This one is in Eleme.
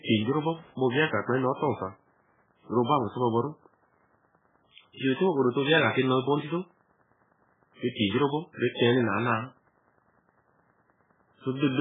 ekpee njemobo wey weeh tor enu oton nsan obaba werensoboneru. Mpioyo te bo oro teh aweeh reh gbo obo tinto re ekpee njeboro reh kpen anu kara nah soe